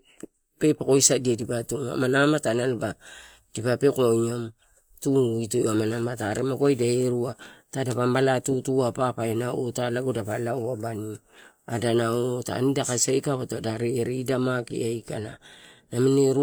pepeko sadia dipa tu dipa pekoia tu, itoi amana amatai are maga waedia eh ita mala tutuai ita papa ena amatai, lago dapa lao abani agu otai, niga kasi aikava ta redi. Idae maki aikala namini